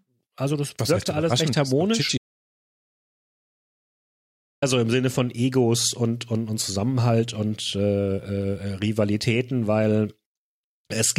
Also das Was wirkte alles recht harmonisch. so im Sinne von Egos und, und, und Zusammenhalt und äh, äh, äh Rivalitäten, weil es